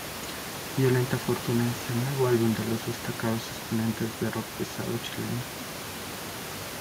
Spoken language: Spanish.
Violenta Fortuna es el nuevo álbum de los destacados exponentes de rock pesado chileno.